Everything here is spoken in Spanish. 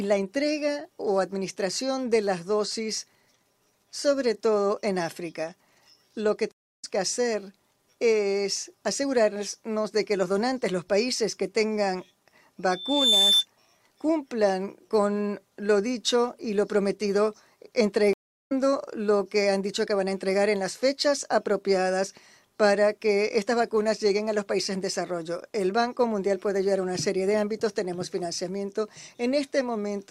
la entrega o administración de las dosis, sobre todo en África. Lo que que hacer es asegurarnos de que los donantes, los países que tengan vacunas, cumplan con lo dicho y lo prometido, entregando lo que han dicho que van a entregar en las fechas apropiadas para que estas vacunas lleguen a los países en desarrollo. El Banco Mundial puede ayudar a una serie de ámbitos. Tenemos financiamiento. En este momento